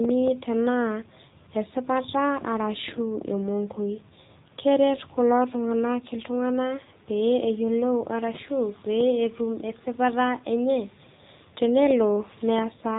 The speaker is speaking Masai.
tanaa esipata arashu emongoi. Keret kulo tung'ana iltung'ana pee eyiolou arashu pee etum esipata enye, tenelo neasaa